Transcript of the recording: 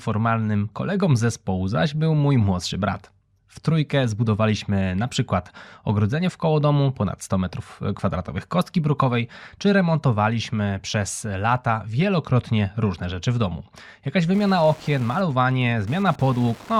nieformalnym kolegą zespołu zaś był mój młodszy brat. W trójkę zbudowaliśmy na przykład ogrodzenie w koło domu, ponad 100 m2 kostki brukowej, czy remontowaliśmy przez lata wielokrotnie różne rzeczy w domu. Jakaś wymiana okien, malowanie, zmiana podłóg, no